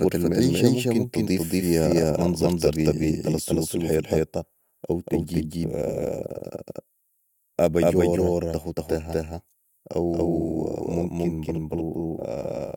غرفة المعيشية ممكن تضيف فيها منظر طبيعي تلصقو في الحيطه او تجيب ابجورة تختها او ممكن برضو